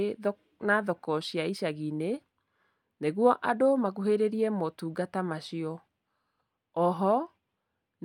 na thoko cia icagi-inĩ, nĩguo andũ makuhĩrĩrie motungata macio. Oho,